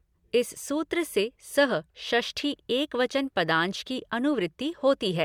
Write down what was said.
इस सूत्र से सः षष्ठी एकवचन पदांश की अनुवृत्ति होती है।